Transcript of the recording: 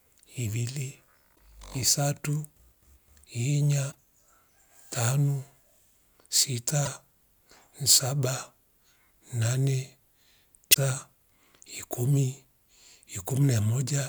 ivili, isatu, inya, tanu, sita, saba, nane, tisa, ikumi. Ikum na moja,